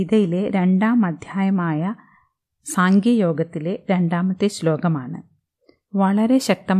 ഗീതയിലെ രണ്ടാം അധ്യായമായ സാങ്കേയോഗത്തിലെ രണ്ടാമത്തെ ശ്ലോകമാണ് വളരെ ശക്തമായ